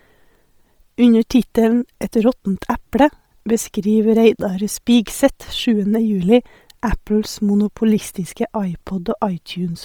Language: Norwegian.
Under tittelen "Et råttent eple" beskriver Reidar Spigseth 7. juli Apples monopolistiske iPod- og